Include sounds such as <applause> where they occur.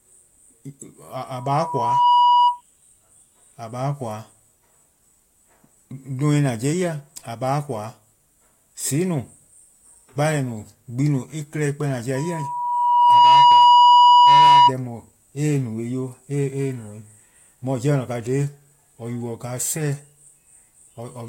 <hesitation> :a :baa' :koan: 'o, :a :baa' :koan: 'o, neme: :an pobo-a ya :a :baa' :koan: 'o, :soon'+ 'i, 'gbalor:+ 'i, gba+ 'i, enklehkpeh :an pobo-a ya :a :baa' :koan: 'o, :mor or 'da deh :daa eh :se-' no-eh: 'i 'o <hesitation> eh :se-' no-eh: 'i, :an 'jeh :or :ne-a :dha :daa :or yubo-a 'seheh' <hesitation> :or